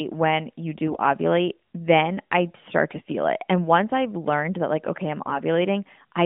when you do ovulate, then I start to feel it. And once I've learned that, like, okay, I'm ovulating, I